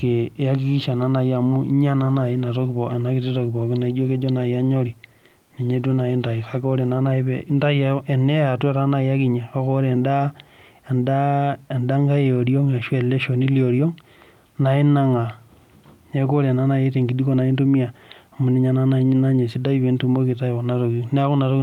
Kake iyakikisha naa naai amu inya naai ena kito toki pookin naaijo naai kenyori, ninye duo naai intai, kake ore naai pee intai, ena e atwa ake inya, ore enda, enda kae e oriong' ashu ele shoni le oriong nainang'aa . Neeku ore naa naai enkijiko intumia amu ninye naa naai nanya esidai piitumoki aitai kuna tokiting. Neeku ina toki